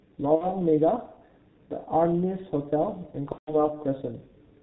Lorong Mega The Ardennes Hotel and Crescent